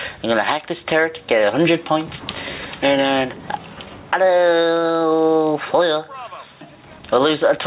I'm gonna hack this turret, get 100 points, and then I'll I'll lose. I